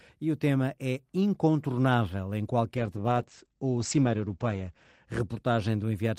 e o tema é incontornável em qualquer debate ou cimeira europeia. Reportagem do enviado